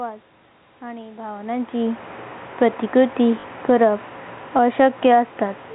आवाज आनी भावनााची प्रतिक्रीति करपा अशक्या असता।